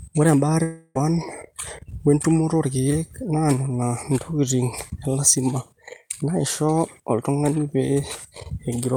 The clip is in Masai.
ore embaata ekewan, wentumoto oorkeek naa nena intokitin elasima naaisho oltung'ani pee egiroo